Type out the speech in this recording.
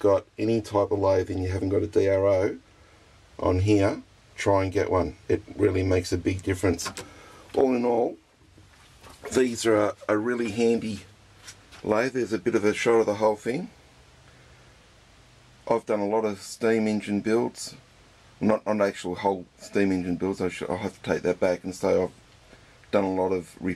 got any type of lathe and you haven't got a DRO on here try and get one it really makes a big difference all in all these are a, a really handy lathe. There's a bit of a shot of the whole thing. I've done a lot of steam engine builds. Not on actual whole steam engine builds. I should, I'll have to take that back and say I've done a lot of